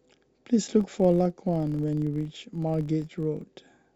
please look for Laquan when you reach Margate Road